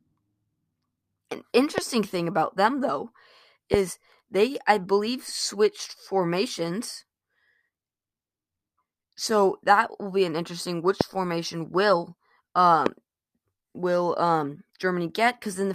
An interesting thing about them though is they, I believe, switched formations so that will be an interesting which formation will um will um Germany get cuz in the